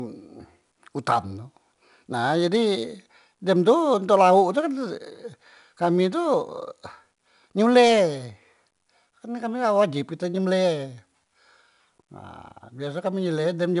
utan tu nah jadi dem tu ntok laok tu kan kami tu e nyule kerne kami la wajib nyembeleh e nah biaso kami nyembeleh e dem